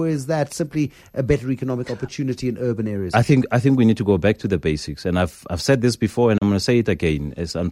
is that simply a better economic opportunity in urban areas? I think, I think we need to go back to the basics. And I've, I've said this before and I'm going to say it again. As